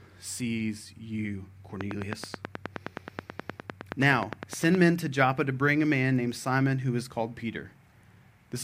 sees you, Cornelius. Now, send men to Joppa to bring a man named Simon who is called Peter. This